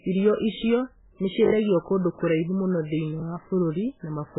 Irio icio nĩ ciendagio kũndũ kũraihu mũno thĩinĩ wa bũrũri na mabũrũri